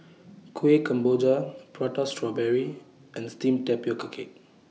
Kueh Kemboja Prata Strawberry and Steamed Tapioca Cake